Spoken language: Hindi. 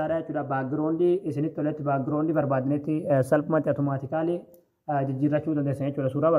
सारा चूड़ा बैकग्रउंड इसने तुले बैकग्रउंड बर्बाद नहीं थी सल्प मत अथुमा तो थी खाली जीरा चूदे चूड़ा सूरा